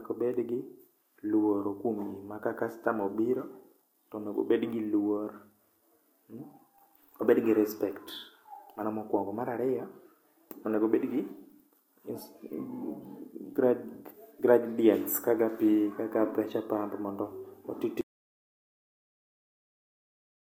obed gi luoro kuom gi ma ka customer obiro to onego obed gi luor, obed gi respect. Mano mokuongo, mar ariyo onego obed gi gigredin kaka pi, kaka pressure pump mondo oti